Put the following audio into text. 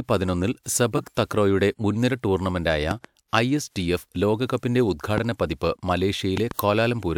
പതിനൊന്നില്, സെപക് തക്രോയുടെ മുൻനിര ടൂർണമെന്റായ ഐ.എസ്.ടി.എഫ് ലോകകപ്പിന്റെ ഉദ്ഘാടന പതിപ്പ് മലേഷ്യയിലെ ക്വാലാലംപൂരിൽ